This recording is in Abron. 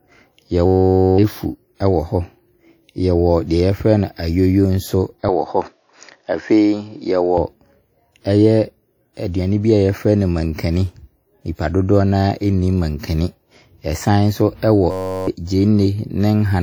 Yɛwɔ Alefu ɛwɔ hɔ. Yɛwɔ deɛ yɛfrɛ no Ayoyo nso wɔ hɔ. Afei, yɛwɔ, ɛyɛ aduane bi a yɛfrɛ no mankani, nipa dodoɔ no a ɛnnim mankani. Yɛsane nso wɔ gyeene ne hane